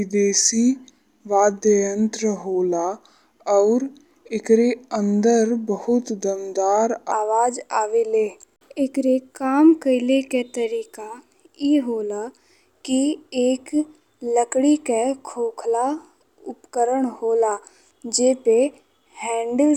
विदेशी वाद्य यंत्र होला और एकरे अंदर बहुत दमदार आवाज आवेले। एकरे काम कईले के तरीका ए होला कि एक लकड़ी के खोखला उपकरण होला जेपे हैंडल